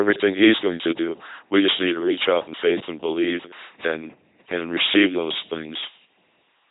everything He's going to do. We just need to reach out in faith and believe and, and receive those things.